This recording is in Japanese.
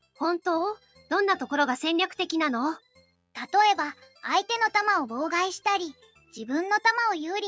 本当どんなところが戦略的なの例えば相手の球を妨害したり自分の球を有利